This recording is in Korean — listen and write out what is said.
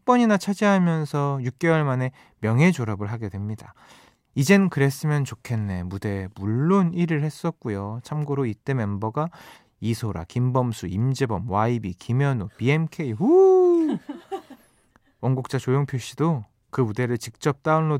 번이나 차지하면서 6개월 만에 명예 졸업을 하게 됩니다. 이젠 그랬으면 좋겠네 무대에 물론 1위를 했었고요. 참고로 이때 멤버가 이소라, 김범수, 임재범, YB, 김현우, BMK 후 원곡자 조용필 씨도 그 무대를 직접 다운로드해서